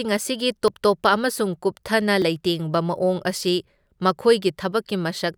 ꯑꯁꯤꯒꯤ ꯇꯣꯞ ꯇꯣꯞꯄ ꯑꯃꯁꯨꯡ ꯀꯨꯞꯊꯅ ꯂꯩꯇꯦꯡꯕ ꯃꯑꯣꯡ ꯑꯁꯤ ꯃꯈꯣꯏꯒꯤ ꯊꯕꯛꯀꯤ ꯃꯁꯛ